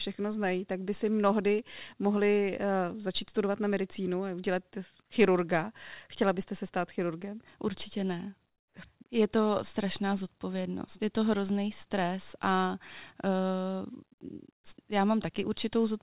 všechno znají, tak by si mnohdy mohli eh, začít studovat na medicínu a udělat chirurga. Chtěla byste se stát chirurgem? Určitě ne. Je to strašná zodpovědnost, je to hrozný stres a uh, já mám taky určitou